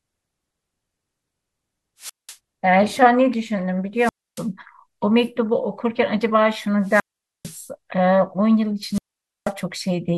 Ee, şu an ne düşündüm biliyor O mektubu okurken acaba şunu Ee, 10 yıl içinde çok şey